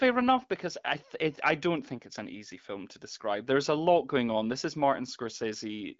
fair enough because I th- it, I don't think it's an easy film to describe. There's a lot going on. This is Martin Scorsese